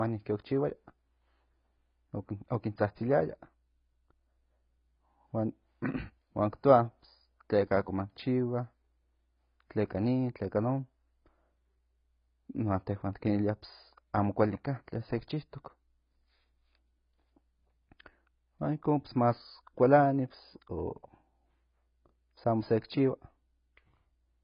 inkon oc chihuaya ok kin tsatsiliaya huan ki toa tleka ako man ki chihua tleka nin tlaka non huan tehuan ti kin ilia amo kualika tlen sek chihua huan inkon más kualani amo sec chihua